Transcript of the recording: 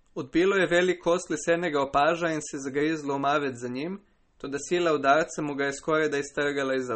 Odbilo je velik kos lesenega opaža in se zagrizlo v mavec za njim, toda sila udarca mu ga je skorajda iztrgala iz